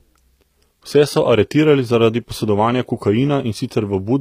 Vse so aretirali zaradi posedovanja kokaina, in sicer v